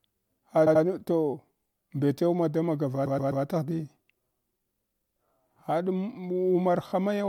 haɗ toh mbete wuma da maya vata ghɗiyi? Haɗn mwumarha maya